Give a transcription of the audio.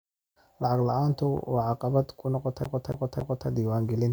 Lacag la'aantu waxay caqabad ku noqotaa diiwaangelinta.